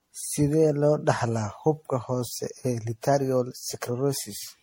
Sidee loo dhaxlaa xuubka hoose ee lateral sclerosis?